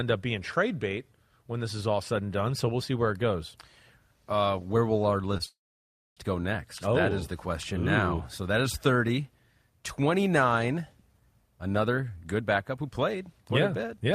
end up being trade bait when this is all said and done. So we'll see where it goes. Uh, where will our list go next? Oh. That is oh. the question Ooh. now. So that is 30, 29, another good backup who played quite yeah, a bit yeah.